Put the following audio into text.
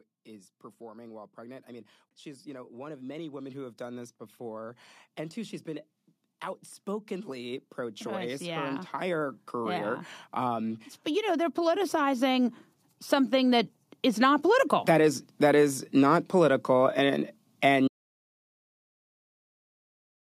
is performing while pregnant. I mean, she's you know one of many women who have done this before, and two, she's been outspokenly pro-choice yeah. her entire career. Yeah. Um, but you know, they're politicizing something that is not political. That is that is not political, and and